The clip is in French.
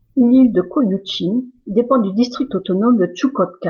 l'île Kolioutchine dépend du district autonome de Tchoukotka.